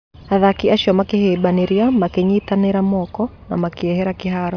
Athaki acio makĩhĩmbania, makĩnyiitanĩra moko na makiehera kĩhaaro.